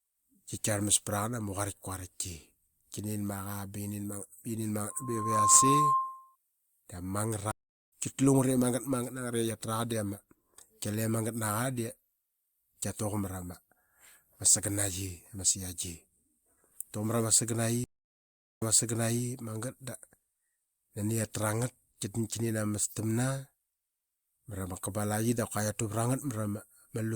qia tkiarl mas praqa nama quaraitkautiki, qi nin maqa ba qinin mangat, ba qi nin mangat bevi yase dama magra. Qi tlu lungre magat magat nangat da qiatraqa de qali magat naqa da qiatu qa mrama saganaqi ama siangi. Qi atu qa mrama saganaqi de magat da nani qiatra ngat da qinin ama mastam na mrama kabalaqi da qua qi atu vrang at mrama